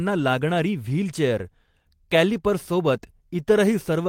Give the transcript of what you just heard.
लागणारी व्हीलचेअर, कॅलिपर्ससोबत इतरही सर्व